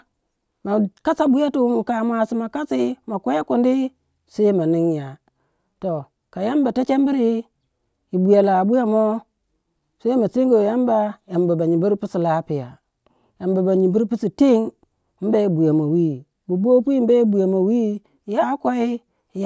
ma kasa buyati wu inka makasi, ma kwei kundi sei ma ninya ka yamba techa buri yi buya labuya moh sei ma sengo yamba. Yamba ba nyimbir pisu, Yamba nyimbir pisu teng imbe buya moh wi, bu boh pwi imbe buyamoh wi ya kwei,